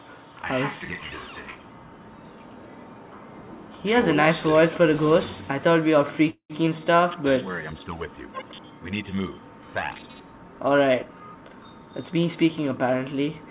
house. He has a nice voice for a ghost. I thought we are freaky and stuff, but don't worry, I'm still with you. We need to move fast. All right, it's me speaking apparently,